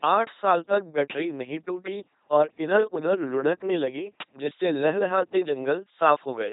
आठ साल तक गठरी नहीं टूटी और इधर उधर लुढ़कने लगी जिससे लहलहाते जंगल साफ हो गए।